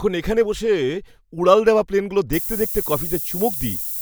যখন এখানে বসে উড়াল দেওয়া প্লেনগুলো দেখতে দেখতে কফিতে চুমুক দিই,